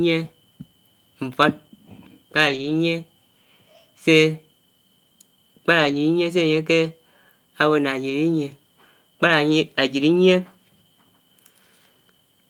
inyè mfòn, ánám áyid Inyè sè kpènàm áyid Inyè sè èkè bó yák áyid idi nyè kpàn áyid inyè